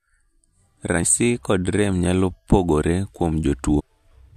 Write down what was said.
ranyisi kod rem nyalo pogore kuom jotuo